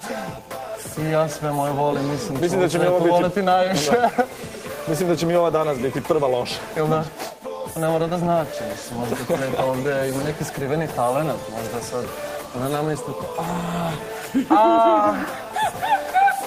I ja sve moje volim, mislim, mislim da će mi ovo biti najviše. Mislim da će mi ova danas biti prva loša. Ne mora da znači, mislim, možda cvet pa ovdje ima neki skriveni talent, možda sad ona nama isto to...